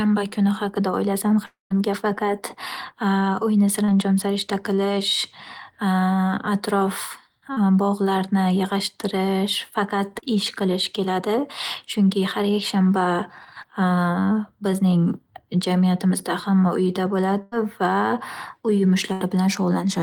kuni haqida o’ylasam, hayolimga faqat uyni saranjon- sarishta qilish atrof bog’larni yig’ishtir faqat ish qilish keladi. Chunki har yakshanba bizning jamiyatimizda hamma uyida bo’ladi va uy yumushlari bilan shug’ullanishadi.